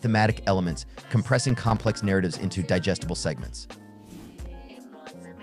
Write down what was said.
thematic elements, compressing complex narratives into digestible segments.